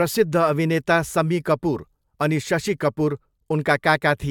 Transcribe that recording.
प्रसिद्ध अभिनेता सम्मी कपुर अनि शशि कपुर उनका काका